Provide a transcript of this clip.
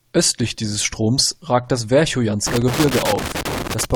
Östlich dieses Stroms ragt das Werchojansker Gebirge auf, das